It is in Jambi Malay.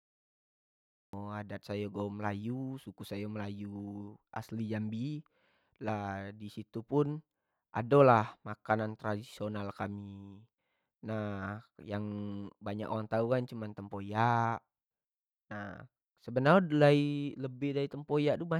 kareno adat sayo ko melayu suku sayo melayu asli jambi lah di situ pun ado lah makanan tradisonal kami nah, yang banyak orang tau kan cuma tempoyak, sebenarnyo lebih dari tempoyak tu